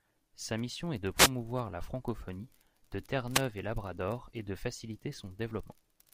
Sa mission est de promouvoir la francophonie de Terre-Neuve-et-Labrador et de faciliter son développement.